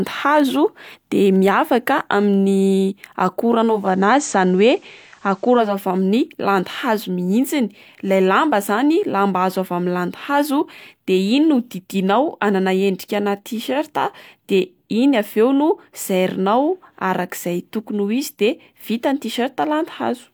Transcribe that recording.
hazo de miavaka amin'ny akora anaovana azy izany oe akora azo avy amin'ny landy hazo mihitsiny, ilay lamba zany lamba azo avy amin'ny landy hazo de iny no didinao anana endrikana t-shirt de iny aveo no zairinao arak'izay tokony ho izy de vita ny t-shirt landy hazo.